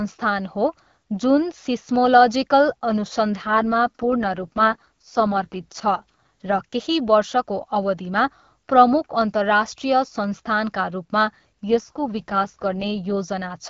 संस्थान हो जुन सिस्मोलजिकल अनुसन्धानमा पूर्ण रूपमा समर्पित छ र केही वर्षको अवधिमा प्रमुख अन्तर्राष्ट्रिय संस्थानका रूपमा यसको विकास गर्ने योजना